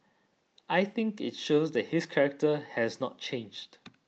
I think it shows that his character has not changed